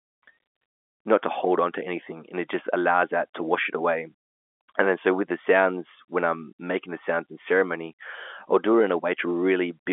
not to hold on to anything. And it just allows that to wash it away. And then, so with the sounds, when I'm making the sounds in ceremony, I'll do it in a way to really